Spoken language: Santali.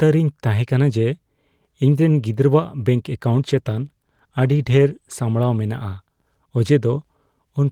ᱨᱮᱧ ᱛᱟᱦᱮᱸᱠᱟᱱᱟ ᱡᱮ ᱤᱧᱨᱮᱱ ᱜᱤᱫᱽᱨᱟᱹᱣᱟᱜ ᱵᱮᱝᱠ ᱮᱠᱟᱣᱩᱱᱴ ᱪᱮᱛᱟᱱ ᱟᱹᱰᱤ ᱰᱷᱮᱨ ᱥᱟᱢᱲᱟᱣ ᱢᱮᱱᱟᱜᱼᱟ ᱚᱡᱮ ᱫᱚ